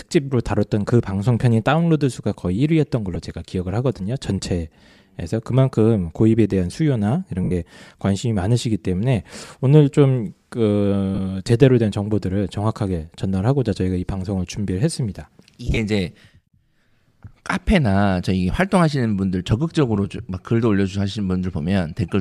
특집으로 다뤘던 그 방송편이 다운로드 수가 거의 1위였던 걸로 제가 기억을 하거든요. 전체에서 그만큼 고입에 대한 수요나 이런 게 관심이 많으시기 때문에 오늘 좀그 제대로 된 정보들을 정확하게 전달하고자 저희가 이 방송을 준비를 했습니다. 이게 이제 카페나 저희 활동하시는 분들 적극적으로 막 글도 올려주시는 분들 보면 댓글도